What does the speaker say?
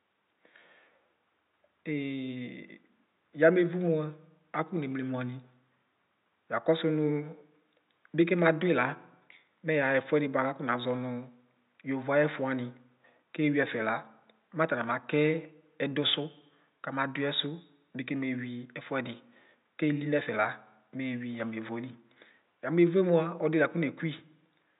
Yamʋvʋ mʋa akɔne nʋli mʋani yakɔsʋ nʋ bi kɛma dʋɩ la mɛ yaxafʋɛdi kafɔnazɔnʋ yovo ayɛfʋ wani kewi ɛfɛla matala makɛ ɛdʋsʋ kama dʋɛsʋ bikemewi ɛfʋɛdi keli nɛfɛla mewi yamevʋe li yamevʋe mʋa ɔlɔdi lakɔ nekui